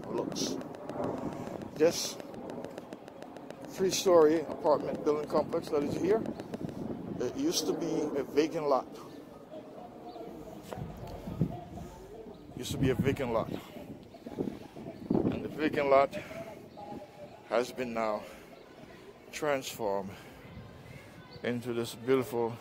looks. This three-story apartment building complex that is here, it used to be a vacant lot. Used to be a vacant lot. And the vacant lot has been now transformed into this beautiful